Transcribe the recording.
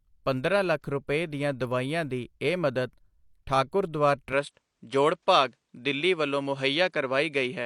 ਪੰਦਰਾਂ ਲੱਖ ਰੁਪਏ ਦੀਆਂ ਦਵਾਈਆਂ ਦੀ ਇਹ ਮਦਦ ਠਾਕੁਰਦਵਾਰਾ ਟ੍ਰੱਸਟ, ਜੋੜਭਾਗ, ਦਿੱਲੀ ਵੱਲੋਂ ਮੁਹੱਈਆ ਕਰਵਾਈ ਗਈ ਹੈ।